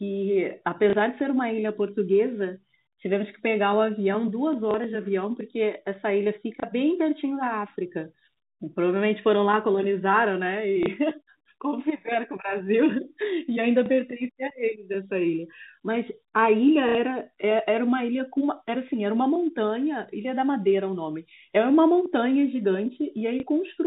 que, apesar de ser uma ilha portuguesa, tivemos que pegar o avião, duas horas de avião, porque essa ilha fica bem pertinho da África. Provavelmente foram lá, colonizaram, né? como fizeram com o Brasil, e ainda pertence a eles essa ilha. Mas a ilha era, é- era uma ilha com uma, era assim, era uma montanha, Ilha da Madeira é o nome. É uma montanha gigante, e aí